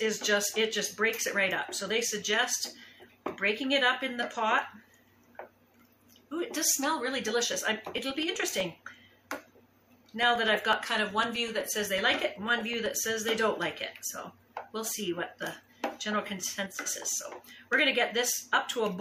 is just, it just breaks it right up. So they suggest breaking it up in the pot. Ooh, it does smell really delicious. i it'll be interesting now that I've got kind of one view that says they like it one view that says they don't like it. So we'll see what the general consensus is. So we're going to get this up to a